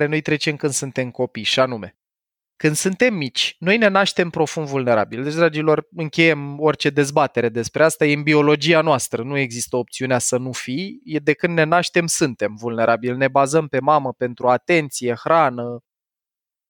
noi trecem când suntem copii, și anume. Când suntem mici, noi ne naștem profund vulnerabili. Deci, dragilor, încheiem orice dezbatere despre asta. E în biologia noastră. Nu există opțiunea să nu fii. E de când ne naștem, suntem vulnerabili. Ne bazăm pe mamă pentru atenție, hrană,